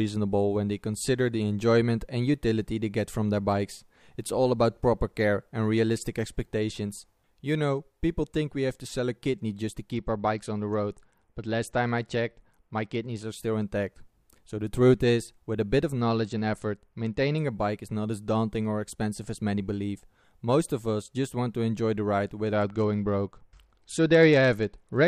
reasonable when they consider the enjoyment and utility they get from their bikes. It's all about proper care and realistic expectations. You know, people think we have to sell a kidney just to keep our bikes on the road, but last time I checked, my kidneys are still intact. So the truth is, with a bit of knowledge and effort, maintaining a bike is not as daunting or expensive as many believe. Most of us just want to enjoy the ride without going broke. So there you have it.